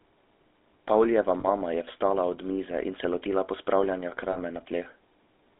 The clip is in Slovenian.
Pavlijeva mama je vstala od mize in se lotila pospravljanja krame na tleh.